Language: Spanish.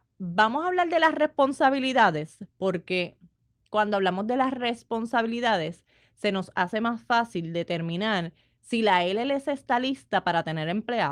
vamos a hablar de las responsabilidades, porque cuando hablamos de las responsabilidades, se nos hace más fácil determinar si la LLC está lista para tener empleados,